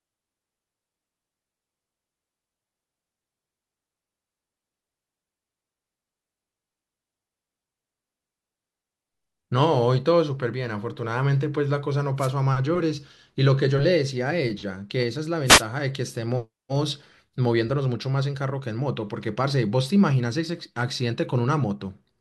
No, hoy todo súper bien. Afortunadamente, pues la cosa no pasó a mayores. Y lo que yo le decía a ella, que esa es la ventaja de que estemos moviéndonos mucho más en carro que en moto. Porque, parce, vos te imaginas ese ex- accidente con una moto.